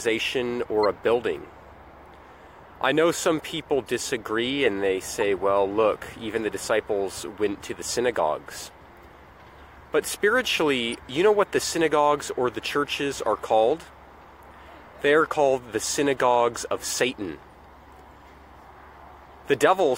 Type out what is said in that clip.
organization or a building. I know some people disagree and they say, well, look, even the disciples went to the synagogues. But spiritually, you know what the synagogues or the churches are called? They are called the synagogues of Satan. The devil